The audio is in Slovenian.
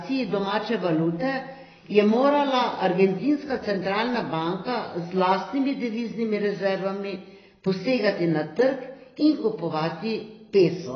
domače valute, je morala argentinska centralna banka z lastnimi deviznimi rezervami posegati na trg in kupovati peso.